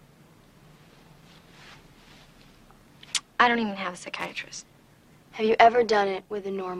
I don't even have a psychiatrist. Have you ever done it with a normal